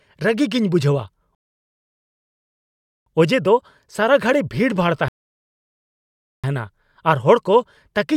ᱨᱟᱹᱜᱤ ᱜᱮᱧ ᱵᱩᱡᱷᱟᱹᱣᱟ ᱚᱡᱮ ᱫᱚ ᱥᱟᱨᱟ ᱜᱷᱟᱹᱲᱤ ᱵᱷᱤᱲᱼᱵᱷᱟᱲ ᱛᱟᱦᱮᱱᱟ ᱟᱨ ᱦᱚᱲ ᱠᱚ ᱛᱟᱹᱠᱤᱡ